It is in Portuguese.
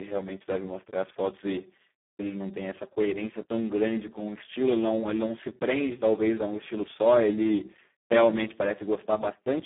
realmente deve mostrar as fotos e ele não tem essa coerência tão grande com o estilo, ele não, ele não se prende talvez a um estilo só, ele realmente parece gostar bastante